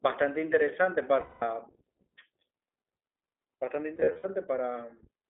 bastante interesante para, bastante interesante para